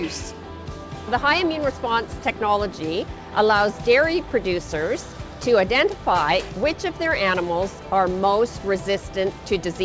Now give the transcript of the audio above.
produced. The high immune response technology allows dairy producers to identify which of their animals are most resistant to